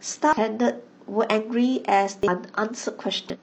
staff attended were angry as they unanswered questions